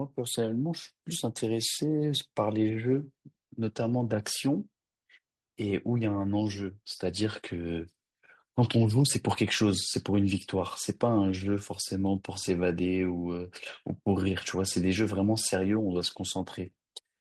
Moi, personnellement, je suis plus intéressé par les jeux, notamment d'action, et où il y a un enjeu. C'est-à-dire que quand on joue, c'est pour quelque chose, c'est pour une victoire. C'est pas un jeu forcément pour s'évader ou, euh, ou pour rire, tu vois. C'est des jeux vraiment sérieux, on doit se concentrer.